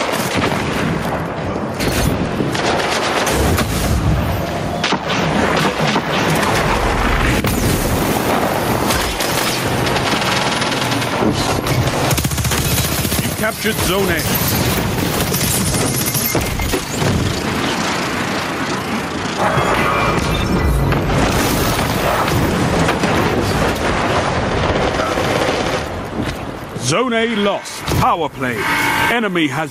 You captured Zone A. Zone A lost. Power play. Enemy has